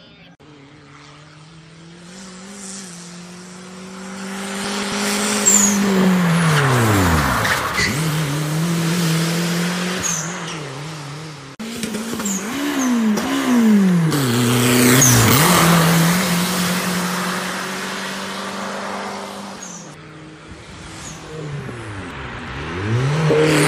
Música